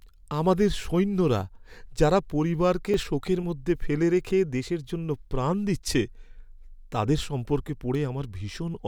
আমাদের সৈন্যরা যারা পরিবারকে শোকের মধ্যে ফেলে রেখে দেশের জন্য প্রাণ দিচ্ছে তাদের সম্পর্কে পড়ে আমার ভীষণ